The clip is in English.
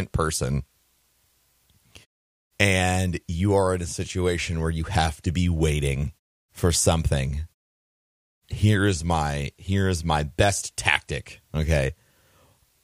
person and you are in a situation where you have to be waiting for something, here is my here is my best tactic, okay?